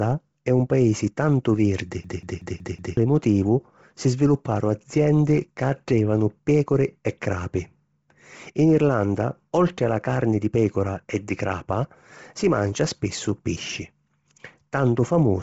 è un paisi tantu virdi tali motivu si svilupparu aziendi ca addevanu pècuri e crapi. In Irlanda, oltri a la carni di pècura e di crapa, si mancia spissu pisci; tantu famusu